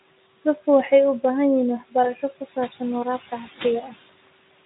Dadku waxay u baahan yihiin waxbarasho ku saabsan waraabka casriga ah.